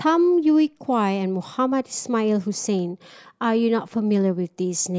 Tham Yui Kai and Mohamed Ismail Hussain are you not familiar with these